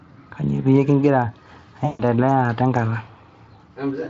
kainyoo peyie kigira aendelea aata enkata